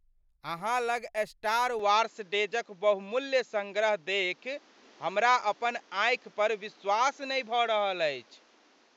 अहाँ लग Star Wars डेजक बहुमूल्य सङ्ग्रह देखि हमरा अपन आँखि पर विश्वास नहि भऽ रहल अछि।